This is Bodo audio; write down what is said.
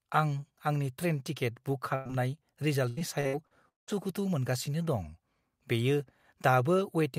आं आंनि ट्रेन टिकेट बुक खालामनाय रिजाल्टनि सायाव उसुखुथु मोनगासिनो दं। बेयो दाबो वेटिं